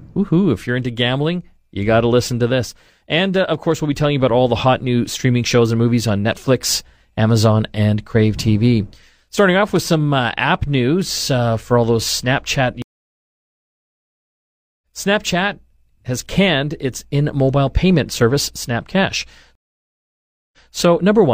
Woohoo. If you're into gambling, you got to listen to this. And uh, of course, we'll be telling you about all the hot new streaming shows and movies on Netflix, Amazon, and Crave TV. Starting off with some uh, app news uh, for all those Snapchat Snapchat has canned its in mobile payment service, Snapcash. So, number